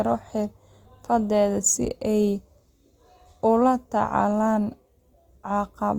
xirfadeed si ay ula tacaalaan caqabadaha